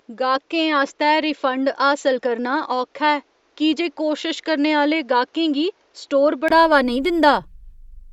गाह्कें आस्तै रिफंड हासल करना औखा ऐ की जे कोशश करने आह्‌ले गाह्कें गी स्टोर बढ़ावा नेईं दिंदा।